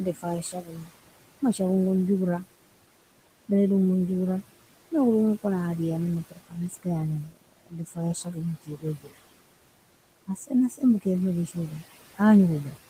difaya shagilmo mashaongon jogra baladonion jogran nogron kon adia minna taban iska yani difaya shagilmo tigojori ahasan mokiflog ishrogena anjro gena.